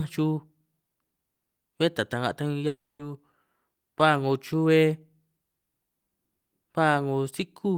chuj, bé ta ta'nga ta bin chuj ba 'ngo chu'be ba 'ngo sikúj